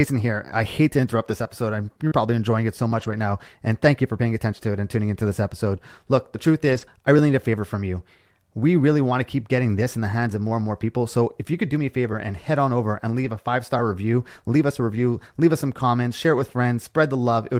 Jason here. I hate to interrupt this episode. I'm, you're probably enjoying it so much right now. And thank you for paying attention to it and tuning into this episode. Look, the truth is, I really need a favor from you. We really want to keep getting this in the hands of more and more people. So if you could do me a favor and head on over and leave a five star review, leave us a review, leave us some comments, share it with friends, spread the love. It would